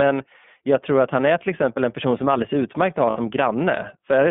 Men jag tror att han är till exempel en person som är alldeles utmärkt att ha som granne. För är det